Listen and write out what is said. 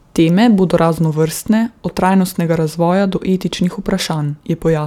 Teme bodo raznovrstne, od trajnostnega razvoja do etičnih vprašanj, je